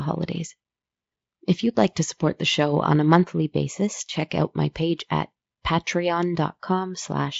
holidays. If you'd like to support the show on a monthly basis, check out my page at patreon.com slash